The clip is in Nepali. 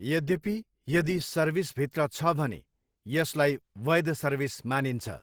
यद्यपि, यदि सर्भिस भित्र छ भने, यसलाई वैध सर्भिस मानिन्छ।